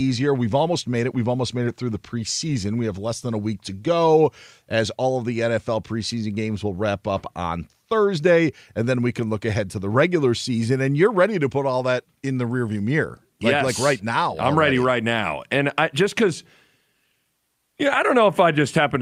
easier. We've almost made it. We've almost made it through the preseason. We have less than a week to go as all of the NFL preseason games will wrap up on Thursday. And then we can look ahead to the regular season. And you're ready to put all that in the rearview mirror. Like, yes. like right now. I'm already. ready right now. And I, just because yeah, I don't know if I just happened